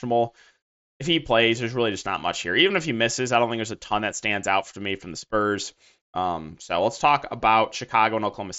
questionable. If he plays, there's really just not much here. Even if he misses, I don't think there's a ton that stands out to me from the Spurs. Um, so let's talk about Chicago and Oklahoma